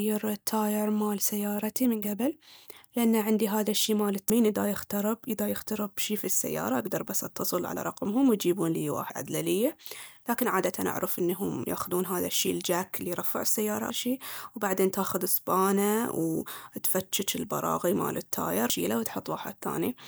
أغير التاير مال سيارتي من قبل لأن عندي هادا الشي مال التأمين اذا يخترب شي في السيارة أقدر بس أتصل على رقمهم ويجيبون ليي واحد يعدله ليي لكن عادةً أعرف ان هم ياخذون هاذا الشي ال"جاك" اللي يرفع السيارة أول شي وبعدين تاخذ اسبانه وتفجج البراغي مال التاير وتشيله وتحط واحد ثاني